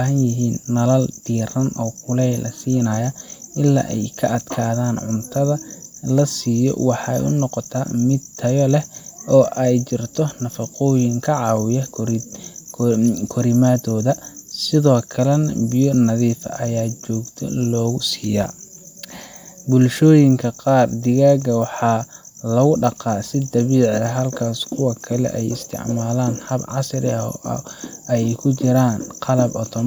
baahan yihiin nalal diiran oo kuleyl siinaya ilaa ay ka adkaadaan. Cuntada la siiyo waxay noqotaa mid tayo leh oo ay ku jirto nafaqooyin ka caawinaya korriimadooda, sidoo kalena biyo nadiif ah ayaa joogto loogu siiyaa. Bulshooyinka qaar, digaagga waxa lagu dhaqaa si dabiici ah, halka kuwa kale ay isticmaalaan hab casri ah oo ay ku jiraan qalab otomaatig